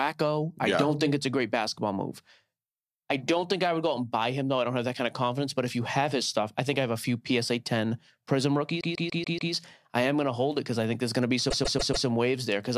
wacko. I Yeah. don't think it's a great basketball move. I don't think I would go out and buy him though. I don't have that kind of confidence. But if you have his stuff, I think I have a few PSA 10 Prism rookies. I am going to hold it because I think there's going to be some waves there. Because